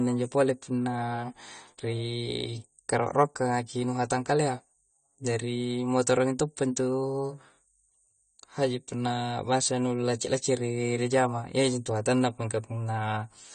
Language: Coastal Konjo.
njo pole punna ri karoa'-roakkangngaki nu hatang kalea'. Jari motoro mintoppa ntu haji' punna bansa nu lacci'-lacciri rijama. Iya ji intu hatanna mingka punna